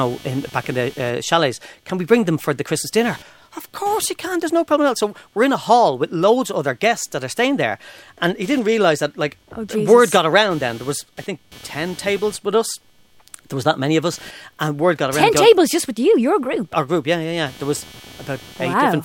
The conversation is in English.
know, in back in the uh, chalets. Can we bring them for the Christmas dinner? Of course you can. There's no problem at all. So we're in a hall with loads of other guests that are staying there, and he didn't realize that. Like, oh, word got around. Then there was, I think, ten tables with us. There was that many of us, and word got around. Ten tables just with you, your group. Our group, yeah, yeah, yeah. There was about eight different